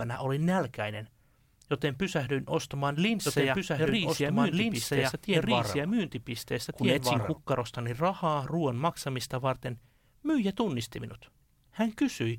olin nälkäinen, joten pysähdyin ostamaan linssejä ja riisiä myyntipisteestä tien varrella. Kun etsin kukkarostani niin rahaa ruoan maksamista varten, myyjä tunnisti minut. Hän kysyi,